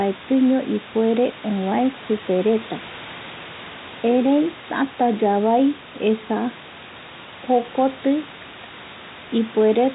mbaetiño ovae supe reta erei tata yavai esa, jokoti ipuereta